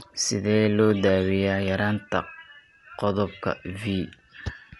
Sidee loo daweeyaa yaraanta qodobka V?